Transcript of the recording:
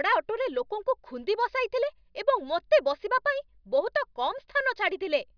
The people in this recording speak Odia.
ଅଟୋରେ ଲୋକଙ୍କୁ ଖୁନ୍ଦି ବସାଇଥିଲେ ଏବଂ ମୋତେ ବସିବା ପାଇଁ ବହୁତ କମ୍ ସ୍ଥାନ ଛାଡ଼ିଥିଲେ।